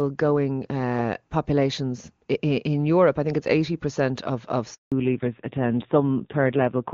going. Uh populations in Europe. I think it's 80% of, of school leavers attend some third level